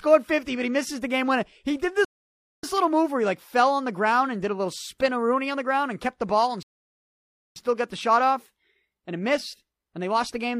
scored 50, but he misses the game winner. He did this little move where he like fell on the ground and did a little spin Rooney on the ground and kept the ball and still got the shot off, and it missed. And they lost the game